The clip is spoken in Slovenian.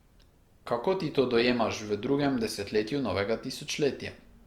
Kako ti to dojemaš v drugem desetletju novega tisočletja?